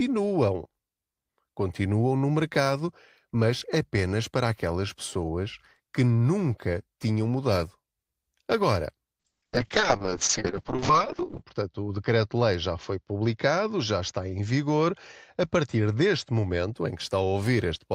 continuam, continuam no mercado, mas apenas para aquelas pessoas que nunca tinham mudado. Agora, acaba de ser aprovado, portanto, o decreto-lei já foi publicado, já está em vigor. A partir deste momento em que está a ouvir este